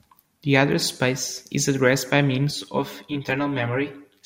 This address space is addressed by means of internal memory